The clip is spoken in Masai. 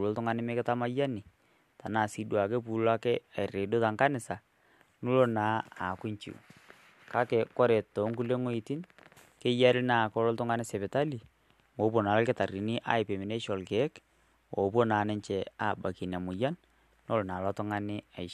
tung'ani pee ilo mekitamayiani, tanaa sii duo ake pee ilo airidu te enkanisa, pilo naa aaku inchiu. Kake ore too kulie wuetin, keyarie naa piilo oltung'ani sipitali, pee epuo naa ilkitarini aipim neisho ilkeek, opuo naa ninche aabakie ina moyian, nelo naa ilo tung'ani